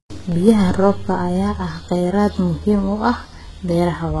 Biyaha roobka ayaa ah kheyraad muhiim u ah beero